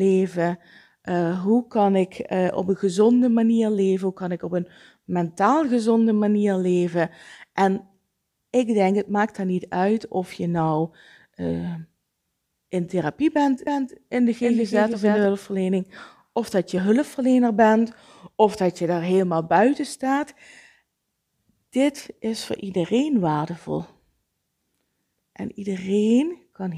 leven, eh, hoe kan ik eh, op een gezonde manier leven, hoe kan ik op een mentaal gezonde manier leven. En ik denk, het maakt dan niet uit of je nou in therapie bent in de GGZ of in de hulpverlening, of dat je hulpverlener bent, of dat je daar helemaal buiten staat. Dit is voor iedereen waardevol. En iedereen kan